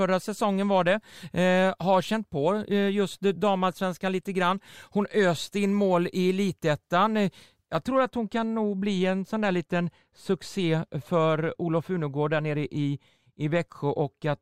förra säsongen var det. Eh, har känt på eh, just damallsvenskan lite grann. Hon öste in mål i elitettan. Jag tror att hon kan nog bli en sån där liten succé för Olof Unegård där nere i, i Växjö och att